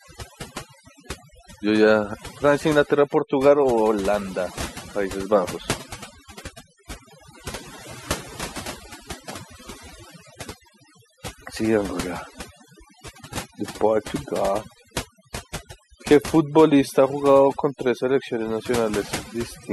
Yo ya. Francia, Inglaterra, Portugal o Holanda. Países Bajos. Sí, Angola. De Portugal. ¿Qué futbolista ha jugado con tres selecciones nacionales